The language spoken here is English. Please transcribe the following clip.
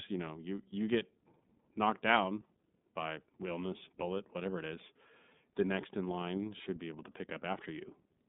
You know, you you get knocked down by illness, bullet, whatever it is, the next in line should be able to pick up after you